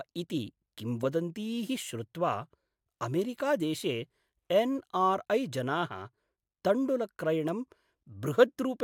इति किंवदन्तीः श्रुत्वा अमेरिकादेशे एन् आर् ऐ जनाः तण्डुलक्रयणं बृहद्रूपेण